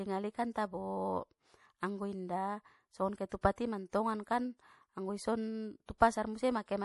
ngali-ngali kan tabo anggo inda songon ketupat i mantongan kan anggo i son tu pasar muse ma ke